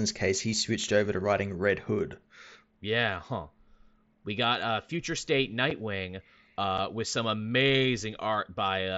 case, he switched over to writing Red Hood yeah, huh. We got uh, Future State Nightwing uh, with some amazing art by uh,